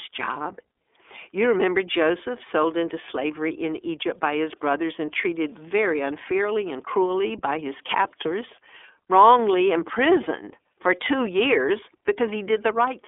job? You remember Joseph, sold into slavery in Egypt by his brothers and treated very unfairly and cruelly by his captors, wrongly imprisoned for two years because he did the right